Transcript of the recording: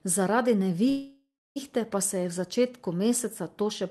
Zaradi nevihte pa se je v začetku meseca to še